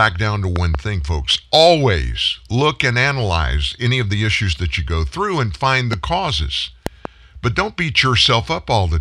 back down to one thing, folks. Always look and analyze any of the issues that you go through and find the causes. But don't beat yourself up all the